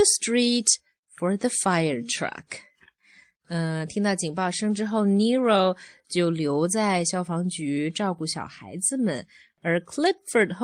the street for the fire truck. 呃，听到警报声之后，Nero 就留在消防局照顾小孩子们，而 Clifford 和